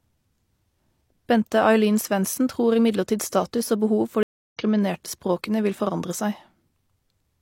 Bente Ailin Svendsen tror imidlertid status og behov for diskriminerte språkene vil forandre seg.